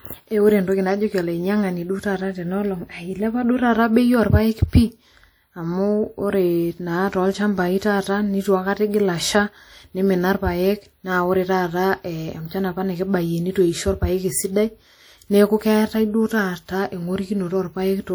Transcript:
Ore entoki najoki olainyangani duo taata tena olong naa eilepa duo taata bei oorpayek pii amuu ore naata taata tolchambai neitu akata eigil asha neimina irpayek naa ore taata enchan apa nikibayie neitu apa eisho irpayek esidai neeku keetae duo taata engorikinoto oorpayek too